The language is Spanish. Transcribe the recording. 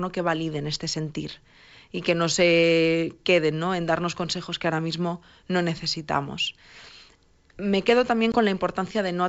que validen este sentir y que no se queden ¿no? en darnos consejos que ahora mismo no necesitamos me quedo también con la importancia de no